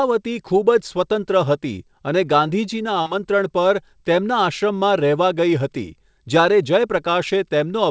પ્રભાવતી ખૂબ જ સ્વતંત્ર હતી અને ગાંધીજીના આમંત્રણ પર, તેમના આશ્રમમાં રહેવા ગઈ હતી જ્યારે જયપ્રકાશે તેમનો